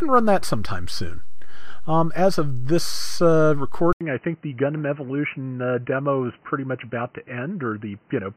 run that sometime soon. Um, as of this uh, recording, I think the Gundam Evolution uh, demo is pretty much about to end, or the you know